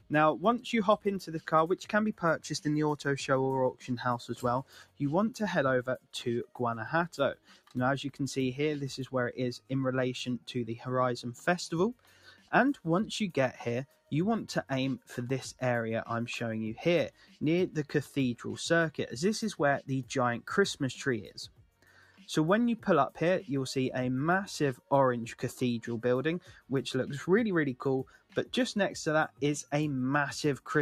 Now, once you hop into the car, which can be purchased in the auto show or auction house as well, you want to head over to Guanajuato. Now, as you can see here, this is where it is in relation to the Horizon Festival. And once you get here, you want to aim for this area I'm showing you here, near the cathedral circuit, as this is where the giant Christmas tree is. So when you pull up here, you'll see a massive orange cathedral building, which looks really, really cool. But just next to that is a massive